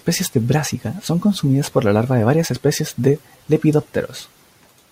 especies de "Brassica" son consumidas por la larva de varias especies de lepidópteros.